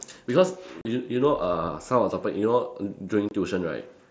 because you you know uh some of the topic you know during tuition right